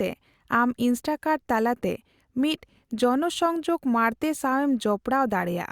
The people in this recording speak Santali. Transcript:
ᱟᱢ ᱤᱱᱥᱴᱟᱠᱟᱨᱴ ᱛᱟᱞᱟᱛᱮ ᱢᱤᱫ ᱡᱚᱱᱚᱥᱚᱝᱡᱳᱜᱽ ᱢᱟᱬᱛᱮ ᱥᱟᱣ ᱮᱢ ᱡᱚᱯᱲᱟᱣ ᱫᱟᱲᱮᱭᱟᱜᱼᱟ